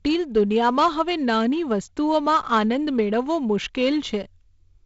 જટિલ દુનિયામાં હવે નાની વસ્તુઓમાં આનંદ મેળવવો મુશ્કેલ છે.